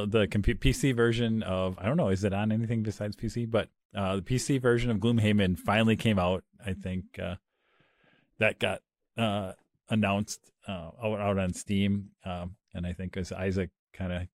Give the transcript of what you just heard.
the PC version of I don't know, is it on anything besides PC? But uh, the PC version of Gloomhaven finally came out. I think uh, that got uh, announced uh, out, out on Steam, um, and I think as Isaac kind of